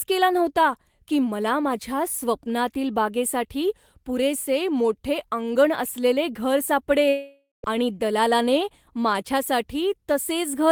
केला नव्हता की मला माझ्या स्वप्नातील बागेसाठी पुरेसे मोठे अंगण असलेले घर सापडेल आणि दलालाने माझ्यासाठी तसेच घर